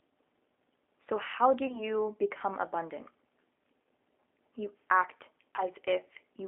So, how do you become abundant? You act as if you